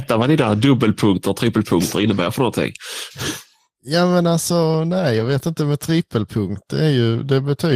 vad dina dubbelpunkter, och trippelpunkter innebär för någonting? Ja men alltså nej jag vet inte med trippelpunkt det är ju det betyder